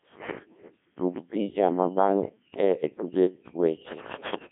tug picha mabang`e e tuke weche